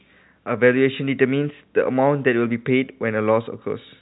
a valuation determines the amount that will be paid when a loss occurs